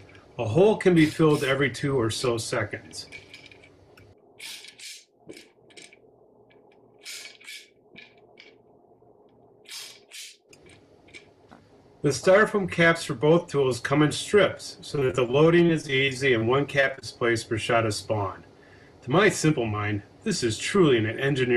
A hole can be filled every two or so seconds. The styrofoam caps for both tools come in strips so that the loading is easy and one cap is placed per shot of spawn. To my simple mind, this is truly an engineering